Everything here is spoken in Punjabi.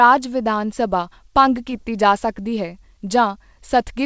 ਰਾਜ ਵਿਧਾਨ ਸਭਾ ਭੰਗ ਕੀਤੀ ਜਾ ਸਕਦੀ ਹੈ ਜਾਂ ਸਥਗਿਤ